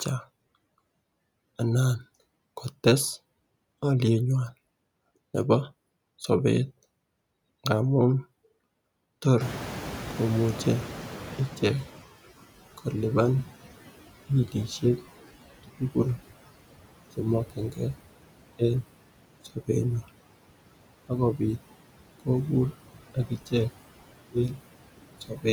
chechang anan kotess olienyw nebo sobet angamun tor komuche ichek kilipan bilishek tukuk chemokingee en sobenywan akopit kobur akichek en sobet